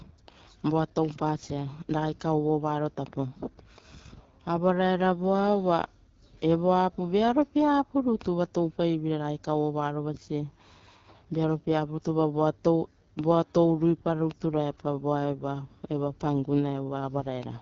voa toupasa ragai kauvaro tapo. Avaraera voa, uva evo hapu urui vearo-pie urui rutu uva toupaiveira ragai kauo arovasie-vearopie urui rutu uva roa tou, voa touriparaepa rutu-raepa voa evoa, evoa panguna uva avaraera.